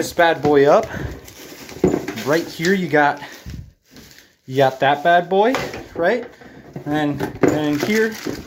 this bad boy up. Right here you got you got that bad boy, right? And and here